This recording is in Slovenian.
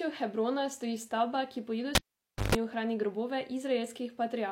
Hebrona stoji stavba, ki po judovskem verovanju hrani grobove izraelskih patriarhov.